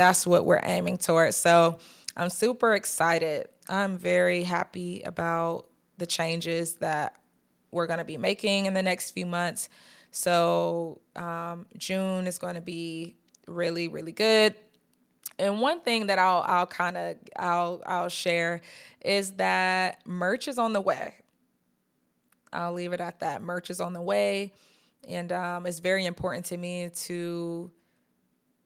that's what we're aiming towards. So I'm super excited. I'm very happy about the changes that we're going to be making in the next few months. So um, June is going to be really, really good. And one thing that I'll I'll kind of I'll I'll share is that merch is on the way. I'll leave it at that. Merch is on the way, and um, it's very important to me to.